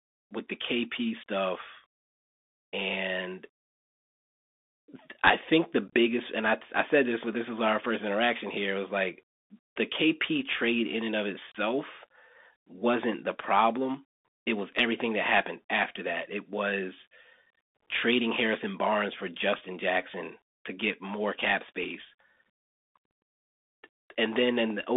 with the KP stuff, and I think the biggest, and I, I said this, but this was our first interaction here, was like the KP trade in and of itself wasn't the problem. It was everything that happened after that. It was trading Harrison Barnes for Justin Jackson to get more cap space. And then in the